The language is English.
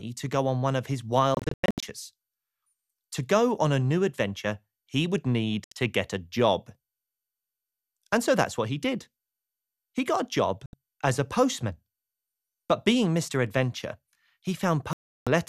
to go on one of his wild adventures. To go on a new adventure, he would need to get a job. And so that's what he did. He got a job as a postman. But being Mr. Adventure, he found letters